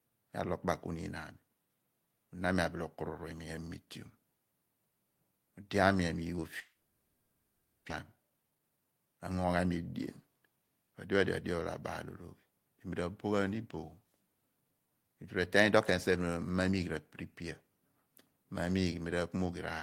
ku umar limi omiteum. ku ode aami amingh o ami ungo ghan mi edien ku acho pho camphe edighi dio oba a cologhi ku mi ra boonwin ghan m. ku won ken sien bin mi ma migh r'a prepare mi ma migh akpomaghi raar